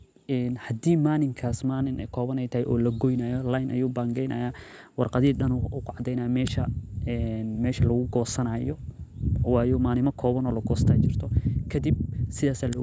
leen ayuu bangeynaya, kadib warqadaha ayuu diibaya, kadib sidaas